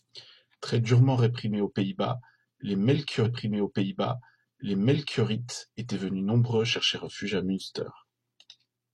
Très durement réprimés aux Pays-Bas, les melchiorites étaient venus nombreux chercher refuge à Münster.